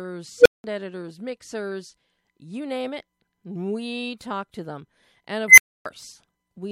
sound editors, mixers, you name it. We talk to them. And of course, we